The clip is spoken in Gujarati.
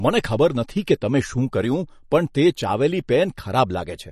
મને ખબર નથી કે તમે શું કર્યું પણ તે ચાવેલી પેન ખરાબ લાગે છે.